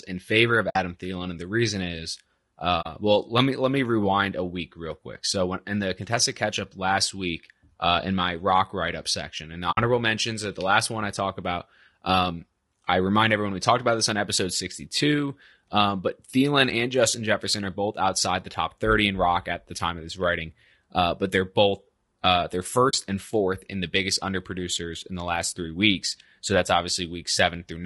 in favor of Adam Thielen, and the reason is, uh, well, let me let me rewind a week real quick. So when, in the contested catch up last week, uh, in my rock write up section, and the honorable mentions at the last one I talk about, um, I remind everyone we talked about this on episode sixty two. Um, but Thielen and Justin Jefferson are both outside the top 30 in Rock at the time of this writing. Uh, but they're both uh, they're first and fourth in the biggest underproducers in the last three weeks. So that's obviously week seven through